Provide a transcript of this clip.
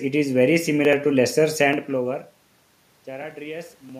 it is very similar to lesser sand plover, "Charadrius